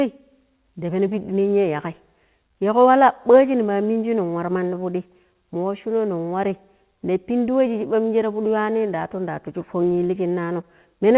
da peno pidi ninyai yaƙai? Yigo wala ɓaaji ni ma mingi nin waro mandi pidi mu wassu no nin wari nin pinɗu we shi shiɓa maingire ti pidi yuuni da atu da tu shutufon ili shinnano. Menom